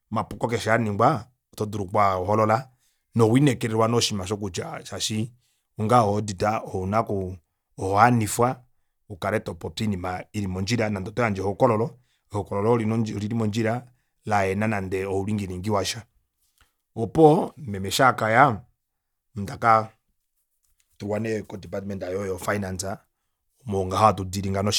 omapuko keshe aningwa oto dulu okwaaholola nokwiinekelelwa nee oshinima aasho kutya shaashi onga auditor ouna kuu ohava niifwa ukale topopi oinima ili mondjila nande oto handje ehokololo ehokololo loye otalipopi oinima ili mondjila laahena nande oulingilingi washa opuwo meme eshi akaya ondaka tulwa nee ko department oyo finance omo ngaho hatu dealing